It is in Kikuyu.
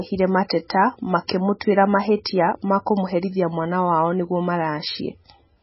mateta makĩmũtwira mahĩtio ma kũmũherithia mwana wao nĩguo maracie